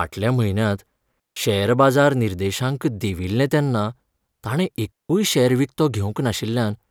फाटल्या म्हयन्यांत शेअर बाजार निर्देशांक देंविल्ले तेन्ना ताणें एक्कूय शेअर विकतो घेवंक नाशिल्ल्यान